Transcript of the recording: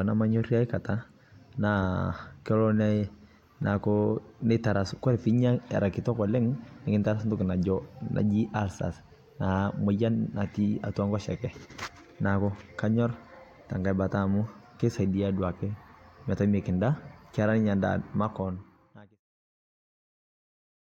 namanyorie akata kelo neaku nitaras kore pee inya kitok oooleng neata toki naji ulcers na moyian natii atua nkoshoke niaku anyor te nkae bata amu kisaidia duoke metaa ekida naa edaa duoake makoon na kesaidia osesen oooleng.